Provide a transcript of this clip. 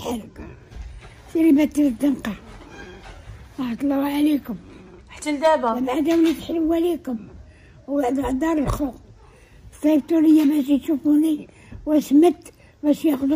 بحالك سيري ما تلقى الله عليكم حتى لدابا ما عاد وليت حلوه وبعد دار الخو طيبتوا لي باش يشوفوني وسمت باش ياخذوا